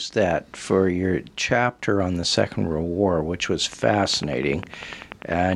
that for your chapter on the Second World War, which was fascinating. And